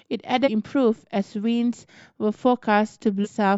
it added improve as winds were forecast to blow south